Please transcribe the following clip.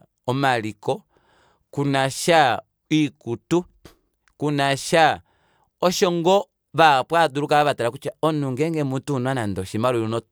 omaliko kunasha iikutu kunasha osho ngoo vahapu haadulu okukala vatala kutya omunhu ngeenge mutu ouna nande oshimaliwa ile